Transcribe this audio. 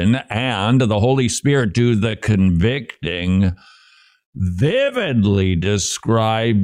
and the Holy Spirit do the convicting vividly describing